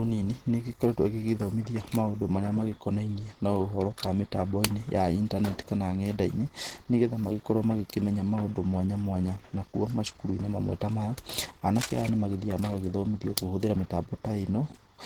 nini, nĩgĩkoretwo ĩgĩgĩĩthomithia maũndũ marĩa magĩkonainĩ na ũhoro wa mĩtambo-inĩ ya internet kana ng'enda-inĩ. Nĩgetha magĩkorwo magĩkĩmenya maũndũ mwanya mwanya. Nakuo, macukuru-inĩ mamwe ta maya, anake aya nĩmagĩthiaga magagĩthomithio kũhũthĩra mĩtambo ta ĩno.